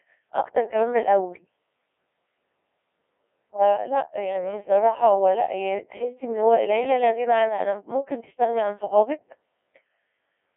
اكتر كمان من الاول فلا يعني صراحة هو لا هي تحسي ان هو العيلة لا غنى عنها انا ممكن تستغني عن صحابك